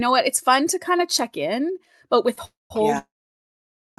know what? It's fun to kind of check in but withhold yeah.